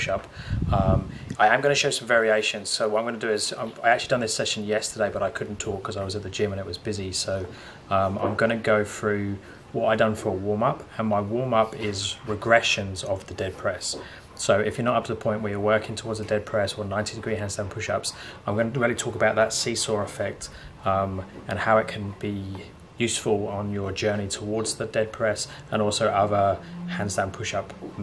up. Um, I am going to show some variations. So, what I'm going to do is, um, I actually done this session yesterday, but I couldn't talk because I was at the gym and it was busy. So, um, I'm going to go through what I done for a warm up, and my warm up is regressions of the dead press. So if you're not up to the point where you're working towards a dead press or 90 degree handstand push-ups, I'm going to really talk about that seesaw effect um, and how it can be useful on your journey towards the dead press and also other handstand push up